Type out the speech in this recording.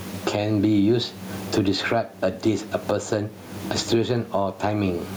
can be used to describe a dish a person a situation or timing